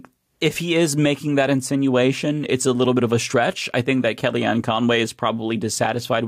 if he is making that insinuation, it's a little bit of a stretch. I think that Kellyanne Conway is probably dissatisfied